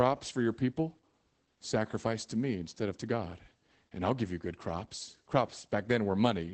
crops for your people? Sacrifice to me instead of to God. And I'll give you good crops. Crops back then were money,